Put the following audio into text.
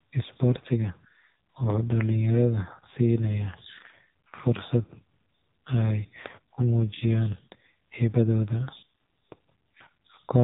Isboortigu wuxuu dhalinyarada siinayaa fursad ay ku muujiyaan hibadooda,